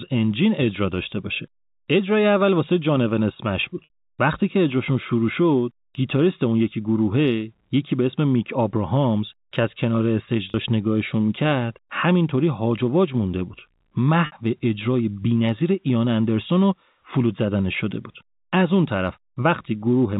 انجین اجرا داشته باشه اجرای اول واسه جان اون اسمش بود وقتی که اجراشون شروع شد گیتاریست اون یکی گروهه یکی به اسم میک آبراهامز که از کنار استیج داشت نگاهشون کرد همینطوری هاج و واج مونده بود محو اجرای بینظیر ایان اندرسون و فلوت زدن شده بود از اون طرف وقتی گروه